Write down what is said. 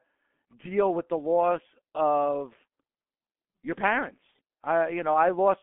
deal with the loss of your parents. I, you know, I lost